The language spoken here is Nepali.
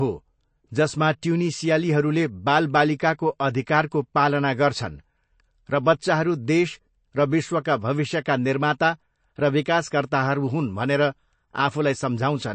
हो जसमा ट्युनिसियालीहरूले बालबालिकाको अधिकारको पालना गर्छन् र बच्चाहरू देश र विश्वका भविष्यका निर्माता र विकासकर्ताहरू हुन् भनेर आफूलाई सम्झाउँछन्।